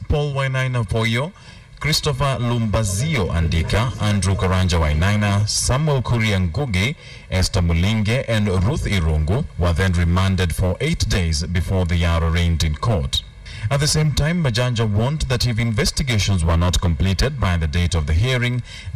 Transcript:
Paul Wainaina Poyo, Christopher Lumbazio Andika, Andrew Karanja Wainaina, Samuel Kuriangugi, Esther Mulinge, and Ruth Irungu were then remanded for eight days before they are arraigned in court. At the same time, Majanja warned that if investigations were not completed by the date of the hearing,